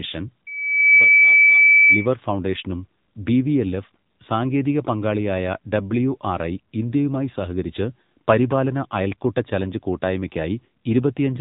mission, Bernard van Leer ഫൗണ്ടേഷനും BVLF, സാങ്കേതിക പങ്കാളിയായ ഡബ്ല്യുആർഐ ഇന്ത്യയുമായി സഹകരിച്ച് പരിപാലന അയൽക്കൂട്ട ചലഞ്ച് കൂട്ടായ്മയ്ക്കായി ഇരുപത്തിയഞ്ച്